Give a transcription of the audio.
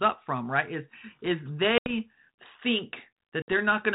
up from, right? Is is they think that they're not going to